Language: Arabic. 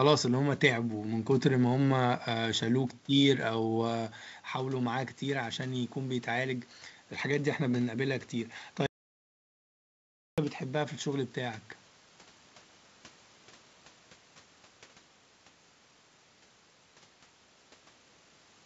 خلاص اللي هم تعبوا من كتر ما هم آه، شالوه كتير او آه، حاولوا معاه كتير عشان يكون بيتعالج الحاجات دي احنا بنقابلها كتير طيب بتحبها في الشغل بتاعك